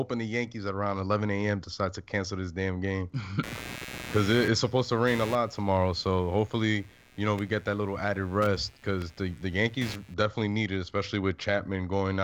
hoping the Yankees at around 11 a.m. decide to cancel this damn game because it, it's supposed to rain a lot tomorrow. So hopefully, you know, we get that little added rest because the the Yankees definitely need it, especially with Chapman going